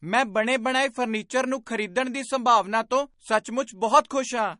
ਮੈਂ ਬਣੇ ਬਣਾਏ ਫਰਨੀਚਰ ਨੂੰ ਖ਼ਰੀਦਣ ਦੀ ਸੰਭਾਵਨਾ ਤੋਂ ਸੱਚਮੁੱਚ ਬਹੁਤ ਖੁਸ਼ ਹਾਂ